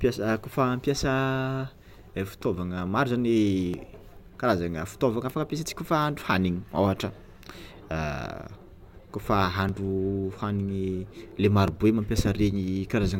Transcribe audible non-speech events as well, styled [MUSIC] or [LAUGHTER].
[HESITATION] kôfa ampiasa fitôvagna maro zany karazangna fitôvagna fampiasantsika fahandro hanigny ôhatra, kôfa ahandro hanigny le marobe mampiasa regny karazana